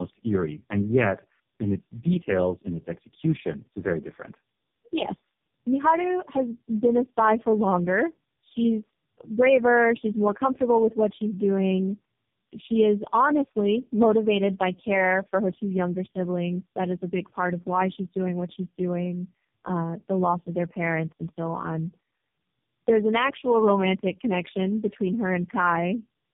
almost eerie. And yet, in its details, in its execution, it's very different. Yes. Miharu has been a spy for longer. She's braver, she's more comfortable with what she's doing. She is honestly motivated by care for her two younger siblings. That is a big part of why she's doing what she's doing, uh, the loss of their parents, and so on. There's an actual romantic connection between her and Kai.